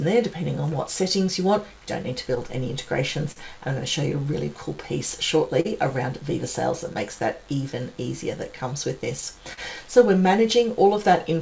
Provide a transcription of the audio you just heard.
there depending on what settings you want. You don't need to build any integrations. I'm going to show you a really cool piece shortly around Viva Sales that makes that even easier that comes with this. So we're managing all of that